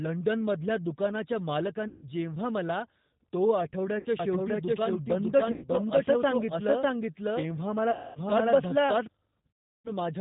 लंडनमधल्या दुकानाच्या मालकाने जेव्हा मला, तो आठवड्याच्या शेवटी दुकान बंद ठेवतो असं सांगितलं, तेव्हा मला धक्काच बसला,